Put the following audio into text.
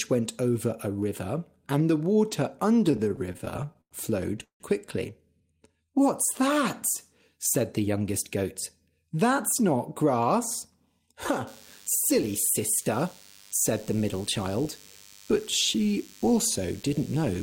went over a river, and the water under the river flowed quickly. What's that? said the youngest goat. That's not grass. Ha! Huh, silly sister, said the middle child, but she also didn't know what it